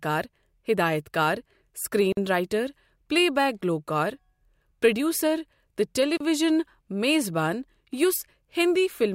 اداکار، ہِدایَت کار ، سِکریٖن رائٹر، پلے بیک گلوٗکار، پروڈیوسر، تہٕ ٹیلی ویژن میزبان یُس ہِنٛدی فلمَن